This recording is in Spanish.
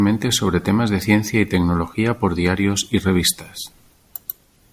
sobre temas de ciencia y tecnología por diarios y revistas.